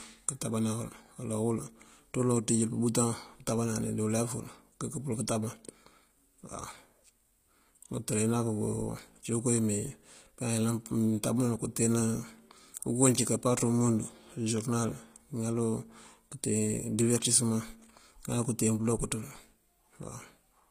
këntában wul walo wul uncí uloŋ unţíj umbutoŋ pëntában dí ulef uwul këngëk pëntában waw. Utele nak ací cíwun koowí mee untában pul kënteena ukoo cí kampar wí ţí umundu usurënal mëŋal kënteen dí derëtisëmaŋ mëŋal kënteen pëlok ţël.